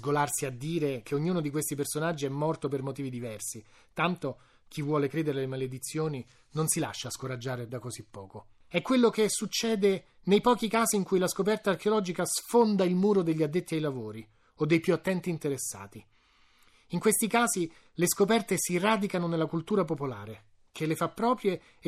sgolarsi a dire che ognuno di questi personaggi è morto per motivi diversi, tanto chi vuole credere alle maledizioni non si lascia scoraggiare da così poco. È quello che succede nei pochi casi in cui la scoperta archeologica sfonda il muro degli addetti ai lavori o dei più attenti interessati. In questi casi le scoperte si radicano nella cultura popolare, che le fa proprie e